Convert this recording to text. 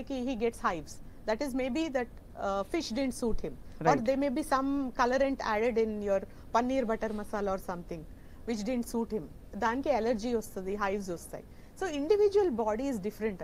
he gets hives. That is maybe that uh, fish didn't suit him. Right. Or there may be some colorant added in your paneer butter masala or something which didn't suit him. దానికి allergy వస్తుంది hives వస్తాయి so individual body is different